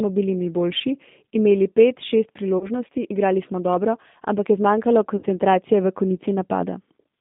smo bili mi boljši, imeli pet, šest priložnosti, igrali smo dobro, ampak je zmanjkalo koncentracije v konici napada.